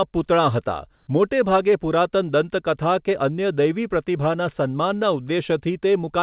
પૂતળાં હતાં મોટે ભાગે પુરાતન દંતકથા કે અન્ય દૈવી પ્રતિભાના સન્માનના ઉદ્દેશ્યથી તે